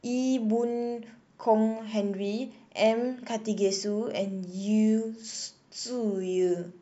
Ee Boon Kong Henry M Karthigesu and Yu Zhuye